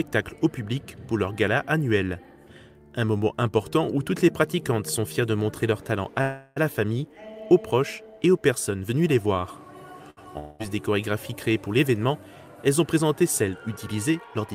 spectacle au public pour leur gala annuel. Un moment important où toutes les pratiquantes sont fières de montrer leur talent à la famille, aux proches et aux personnes venues les voir. En plus des chorégraphies créées pour l'événement, elles ont présenté celles utilisées lors des